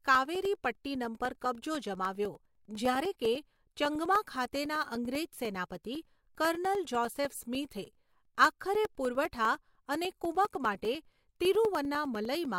કાવેરીપટ્ટિનમ પર કબજો જમાવ્યો જ્યારે કે ચંગમા ખાતેના અંગ્રેજ સેનાપતિ, કર્નલ જોસેફ સ્મિથે, આખરે પુરવઠા અને કુમક માટે તિરુવન્નામલઈમાં